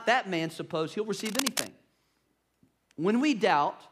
that man suppose he'll receive anything. When we doubt,